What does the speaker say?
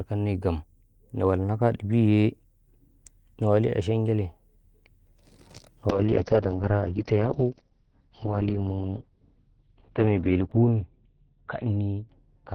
markanai gam nawalka ɗibiye na wali a shingale na wali a tadangara agita ya'u muwali muu -mutame bale, kunnu ka ɗini ka